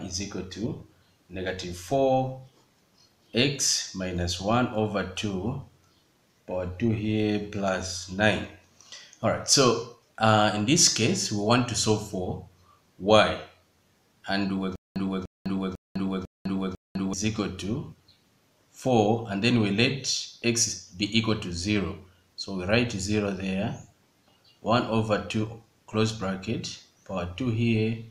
is equal to negative 4 x minus 1 over 2 power 2 here plus 9 all right so uh, in this case we want to solve for y and we're is equal to 4 and then we let x be equal to 0 so we write 0 there 1 over 2 close bracket power 2 here